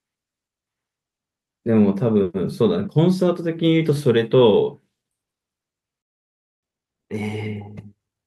でも多分、そうだね、コンサート的に言うと、それと、えー、